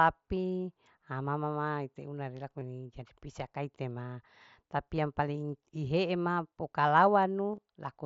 pi ha mama ma ute una ri laku aka ite ma tapi yang paleng ihe'e ma pokalawa nu laku